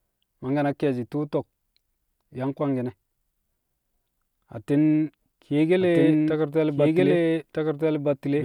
mangke̱ na ke̱e̱shɪ tṵṵ to̱k yang kwangki̱n e̱. Atti̱n kiyekele taki̱rtal battile,